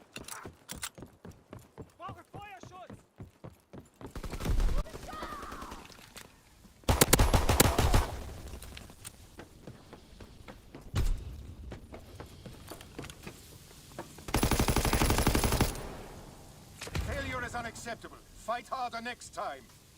is unacceptable. Fight harder next time.